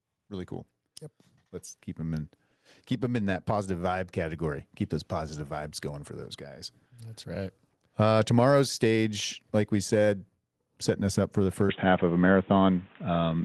really cool. Yep. Let's keep them in keep them in that positive vibe category. Keep those positive vibes going for those guys. That's right. Uh, tomorrow's stage, like we said, setting us up for the first half of a marathon. Um, it's going